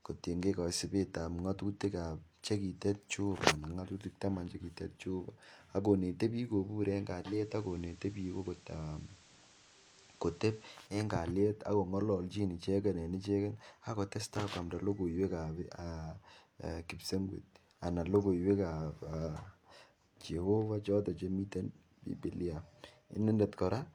kotinenge kosibet ab ng'atutik che kitet Jehova ng'atutik taman che kitet Jehova ak konete biik kobur en kalyet ak konet biik agot koteb en kalyet ak kong'olochin ichegen en ichegen ak kotesta koamda logoiywek ab kipsengwet anan logoiywek ab Jehova choton chemiten Bibilia inendet kora